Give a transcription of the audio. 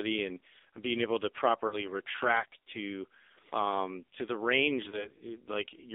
and being able to properly retract to um, to the range that like you're